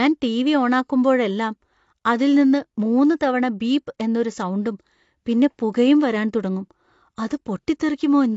ഞാൻ ടി.വി. ഓണാക്കുമ്പോഴെല്ലാം അതിൽ നിന്നു മൂന്ന് തവണ ബീപ്പ് എന്നൊരു സൗണ്ടും, പിന്നെ പുകയും വരാൻ തുടങ്ങും. അത്പൊട്ടിത്തെറിക്കുമോ എന്തോ!